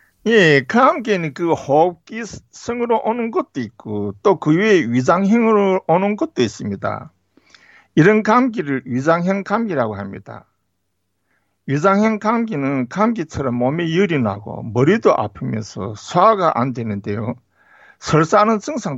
예, 감기는 그 호흡기성으로 오는 것도 있고 또 그 외에 위장형으로 오는 것도 있습니다. 이런 감기를 위장형 감기라고 합니다. 위장형 감기는 감기처럼 몸에 열이 나고 머리도 아프면서 소화가 안 되는데요. 설사하는 증상도